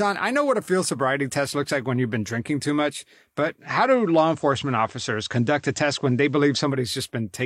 John, I know what a field sobriety test looks like when you've been drinking too much, but how do law enforcement officers conduct a test when they believe somebody's just been